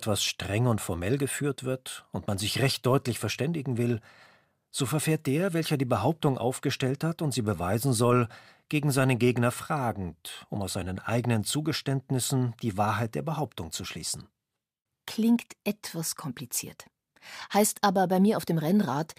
etwas streng und formell geführt wird und man sich recht deutlich verständigen will, so verfährt der, welcher die Behauptung aufgestellt hat und sie beweisen soll, gegen seinen Gegner fragend, um aus seinen eigenen Zugeständnissen die Wahrheit der Behauptung zu schließen. Klingt etwas kompliziert. Heißt aber bei mir auf dem Rennrad,